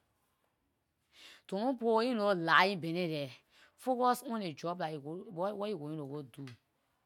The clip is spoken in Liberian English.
don't put ehn you know lying bisnay there. Focus on the job dah you go- where you going to go do,